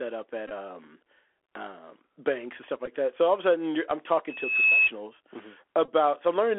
up at um, um, banks and stuff like that. So all of a sudden, I'm talking to professionals mm-hmm. about. So I'm learning